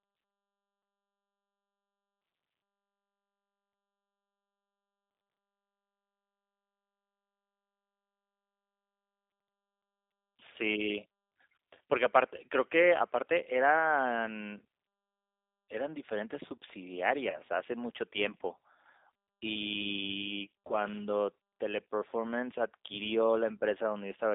Sí, porque aparte, creo que aparte eran, eran diferentes subsidiarias hace mucho tiempo. Y cuando Teleperformance adquirió la empresa donde yo estaba,